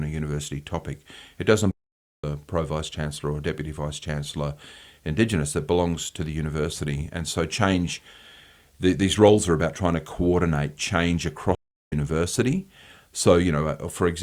a university topic. It doesn't the pro vice chancellor or deputy vice chancellor indigenous. It belongs to the university. And so change, the, these roles are about trying to coordinate change across university. So you know, uh, for